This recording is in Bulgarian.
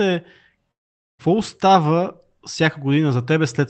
е какво остава всяка година за тебе след